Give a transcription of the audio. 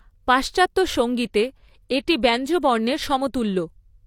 পাশ্চাত্য সঙ্গীতে এটি ব্যঞ্জনবর্ণের সমতুল্য।